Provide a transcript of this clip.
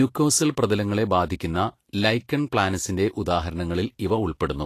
Mucosal പ്രതലങ്ങളെ ബാധിക്കുന്ന lichen പ്ലാനസിന്റെ ഉദാഹരണങ്ങളിൽ ഇവ ഉൾപ്പെടുന്നു.